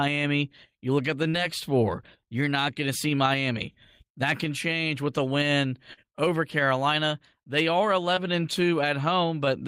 Miami. You look at the next four, you're not going to see Miami. That can change with a win over Carolina. They are 11 and 2 at home, but